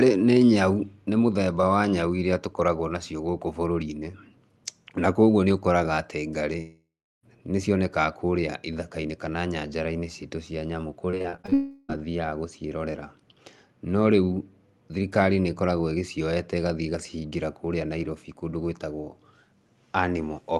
nĩ nyau, nĩ mũthemba wa nyau iria tũkoragwo nacio gũkũ bũrũri-inĩ, na koguo nĩ ũkoraga atĩ ngarĩ, nĩ cionekaga kũrĩa ithaka-inĩ kana nyanjara-inĩ citũ cia nyamũ, kũrĩa agendi mathiaga gũciĩrorera, no rĩu thirikari nĩ ĩkoragwo ĩgĩcioete ĩgathiĩ ĩgacihingĩra kũrĩa Nairobi kũndũ gũtagwo animal